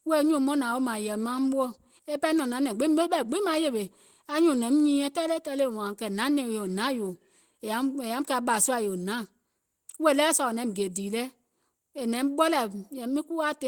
wèè nyùùŋ wo nȧaŋ woò wȧȧŋ yɛ̀ì maum woò, e ɓɛɛ nɔ̀ŋ nanɛ̀ŋ gbiŋ, ɓɛ̀ gbiŋ maŋ yèwè anyùùŋ nɔ̀im nyiinyɛ̀ŋ tɛle tɛlè wȧȧŋ kɛ̀ hnaȧŋ wèè ɗeweɛ̀ sua wò naim gè dìì lɛ, è naim ɓɔlɛ̀ɛ̀, miŋ kuwȧ tȧìŋ